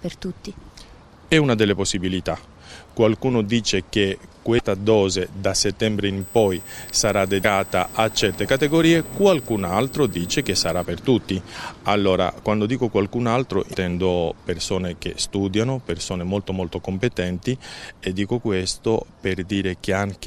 per tutti? È una delle possibilità. Qualcuno dice che questa dose da settembre in poi sarà dedicata a certe categorie, qualcun altro dice che sarà per tutti. Allora, quando dico qualcun altro intendo persone che studiano, persone molto molto competenti e dico questo per dire che anche